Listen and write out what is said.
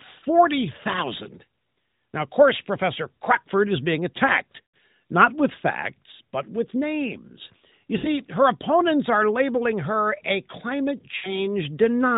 40,000. Now, of course, Professor Crockford is being attacked, not with facts, but with names. You see, her opponents are labeling her a climate change denier.